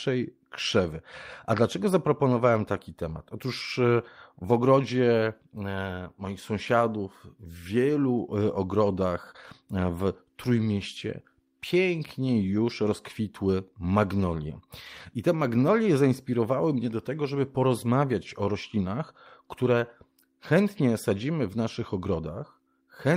raczej krzewy. A dlaczego zaproponowałem taki temat? Otóż e, w ogrodzie moich sąsiadów, w wielu ogrodach w Trójmieście pięknie już rozkwitły magnolie. I te magnolie zainspirowały mnie do tego, żeby porozmawiać o roślinach, które chętnie sadzimy w naszych ogrodach,